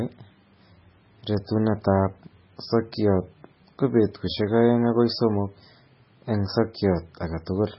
rutuunetab sokyoot ko betusiek 2 akoi 3 en sokyoot aketukul